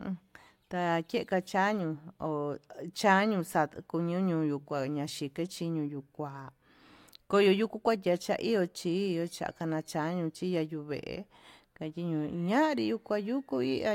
takeka chañio ho chañio xa'a kuñoñuño kuaña xhiña yukua, koyo yuku kua cha iho chí iha kañachaño iña yuu vee kanriño ñanri yuu kua yuku